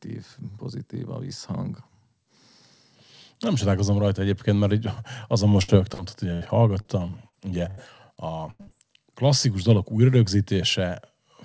pozitív a visszhang. Nem csodálkozom rajta egyébként, mert így azon mosolyogtam, tehát ugye, hogy hallgattam, ugye a klasszikus dolog újra rögzítése,